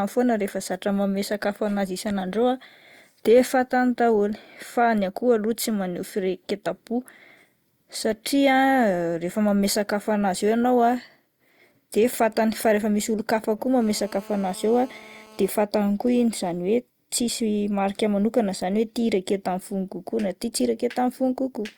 foana rehefa zatra manome sakafo an'azy isan'andro eo ah de fantany daholo. Fa ny akoho aloha tsy maneho fireketam-po satria rehefa manome sakafo an'azy eo ianao ah de fantany fa rehefa misy olon-kafa ko manome sakafo an'azy eo ah de fantany koa iny izany hoe tsisy marika manokana izany hoe ity iraketan'ny fony kokoa na tsy iraketan'ny fony kokoa.